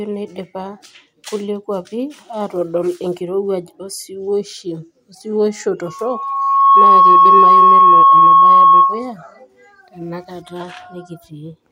neidipa kulie kwapi aatodolo enkirowuaj osiwuisho torok naa keidimayu nelo enabaye dukuya tenakata nikitii.